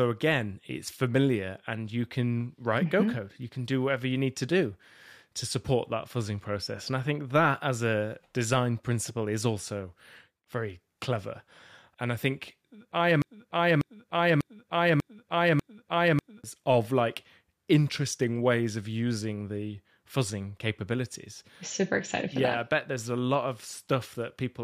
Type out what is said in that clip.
again, it's familiar and you can write mm-hmm. Go code. You can do whatever you need to do to support that fuzzing process. And I think that as a design principle is also very clever. And I think I of like interesting ways of using the fuzzing capabilities. Super excited for yeah, that. Yeah, I bet there's a lot of stuff that people